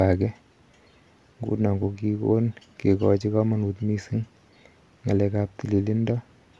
age. Nguno ko kikon kikachi kamanut missing' ng'alek ap tililindo